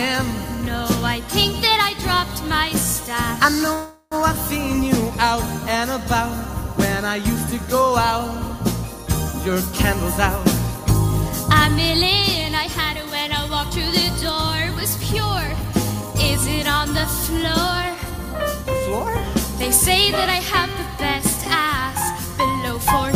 No, I think that I dropped my staff. I know I've seen you out and about when I used to go out. Your candles out. A million I had when I walked through the door. was pure. Is it on the floor?